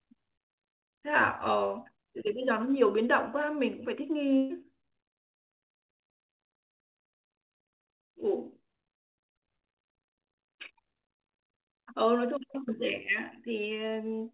thế à? Ờ, thì bây giờ nó nhiều biến động quá, mình cũng phải thích nghi ấy. Ồ. ừ nói chung là còn trẻ thì ờ,